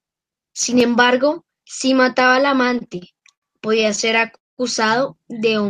Sin embargo, si mataba al amante, podía ser acusado de